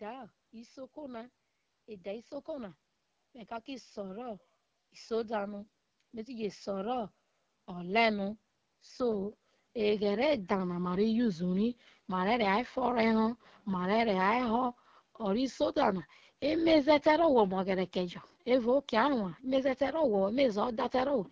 etha isoko na te ro isoda no so ro o̱le̱ no ehere etha na ma re use ri ma re reha ho̱ o̱ro̱ isoda na emeze te̱ ro owhe oma oghere jo